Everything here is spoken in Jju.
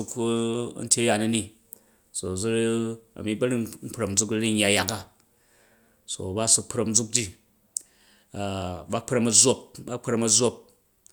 zuk a̱ntye yanini so zu, a̱nu ba ru nkpram zuk zu ru nyya yak a, so ba su kpram zuk ji ba kpram a̱ zzop ba kpram a̱zzo u